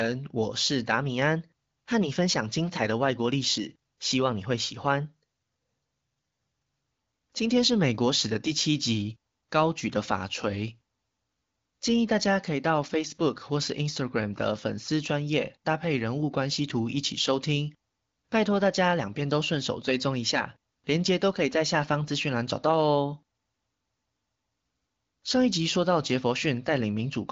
人》，我是达米安，和你分享精彩的外国历史，希望你会喜欢。今天是美国史的第七集《高举的法锤》，建议大家可以到 Facebook 或是 Instagram 的粉丝专业，搭配人物关系图一起收听。拜托大家两边都顺手追踪一下，连接都可以在下方资讯栏找到哦。上一集说到，杰佛逊带领民主